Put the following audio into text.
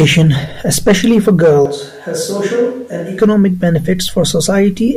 especially for girls, has social and economic benefits for society